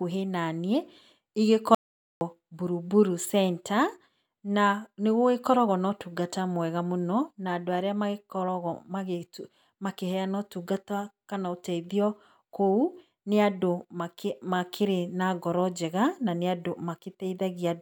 hakuhĩ naniĩ, igĩkoragwo Buruburu Centre, na nĩ gũgĩkoragwo na ũtungata mwega mũno, na andũ arĩa magĩkoragwo makĩheyana ũtungata kana ũteithio kũu, nĩ andũ makĩrĩ na ngoro njega, na nĩ andũ magĩteithagia andũ